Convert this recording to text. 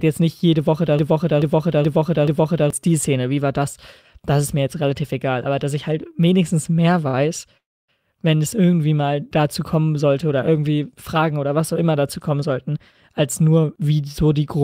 jetzt nicht jede Woche darüber jetzt die Szene, wie war das? Das ist mir jetzt relativ egal. Aber dass ich halt wenigstens mehr weiß wenn es irgendwie mal dazu kommen sollte oder irgendwie Fragen oder was auch immer dazu kommen sollten, als nur, wie so die